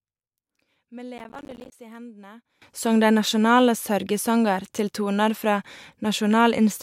Med levande lys i hendene song dei nasjonale sørgesongar til tonar frå nasjonalinstrumentet